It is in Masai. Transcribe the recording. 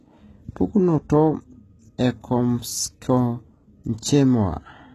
pukunoto:Ectomesenchymoma.